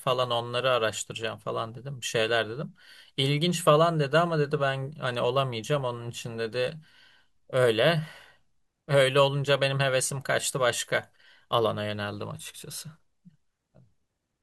falan onları araştıracağım falan dedim. Bir şeyler dedim. İlginç falan dedi ama dedi ben hani olamayacağım. Onun için dedi öyle. Öyle olunca benim hevesim kaçtı başka alana yöneldim açıkçası.